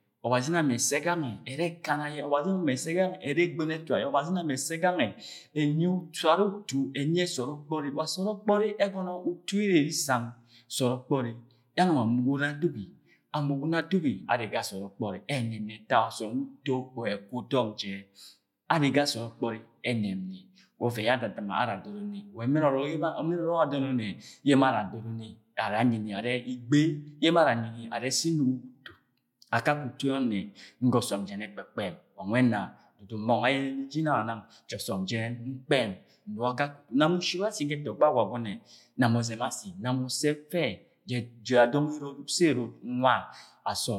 obazib ina mẹ ẹssẹ gangẹ ẹrẹ ẹkana yẹ, ọbazi ina mẹ ẹssẹ gangẹ ere egbino ẹtu ayọ, ọbazi ina mẹ ẹssẹ gange ẹrẹ ẹnyiẹ ọsara utu sọọd ọkpọri, wa sọọd ọkpọri ẹgọnọ utu yẹ Ire iri Isang, sọọd ọkpọri yẹ anung ama uwuno adu gi ama uwuno adugi arre ga sọọd ọkpọri ẹnẹp ni ẹta ọsọm wu uto ukpuga ẹgwu dọng je, arre ga sọọd ọkpọri ẹnẹp ni wa ọvẹn ya adudɨm ara adoro ni, wa ẹmẹn yẹ emo wa ẹmẹn ọrọk adọn ọnnẹ ye emo ara adoro ni, ara anyi ni arẹ igbei yẹ adoro ni, ara anyi ni arẹ Igbei yẹ emo ara anyi ni are si nnugo ga utu, akakẹ utu ọnne ngọ ọsọm jẹn ẹkpẹkpẹm wa nwẹ ẹna dudu mọng ayẹnẹ ni jẹ inanang ja dudu mọng ayẹnẹ ni jẹ inanang ja ọsọm jẹn, nkpẹm nnugo akakẹ utu. nam uship ashi ga etọgbọ Agwagune, nam ọzzẹm ashi, nam ọssẹ nfe, jẹ dọng erod, uso erod nwa, asọm,